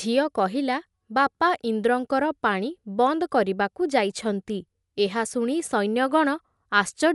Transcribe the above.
ଝିଅ କହିଲା, ‘ବାପା ଇନ୍ଦ୍ରଙ୍କର ପାଣି ବନ୍ଦ୍ କରିବାକୁ ଯାଇଛନ୍ତି, ଏହା ଶୁଣି ସୈନ୍ୟଗଣ ଆଶ୍ଚର୍ଯ୍ୟ